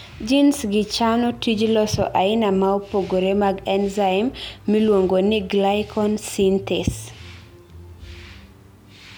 genesgi chano tij loso aina maopogore mag enzyme miluongoni glycogen synthase